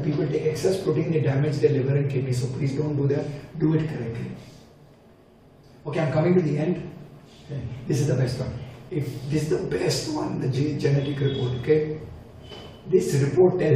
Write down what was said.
people take excess protein, they damage their liver and kidney. So please don't do that. Do it correctly. Okay, I'm coming to the end. Okay. This is the best one. If this is the best one, the genetic report, okay? This report tells